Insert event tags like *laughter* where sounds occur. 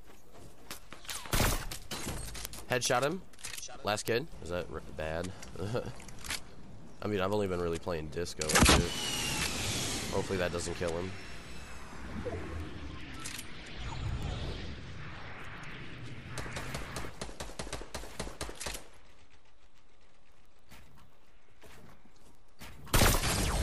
Headshot him. Last kid. Is that bad? *laughs* I mean, I've only been really playing disco. Hopefully that doesn't kill him.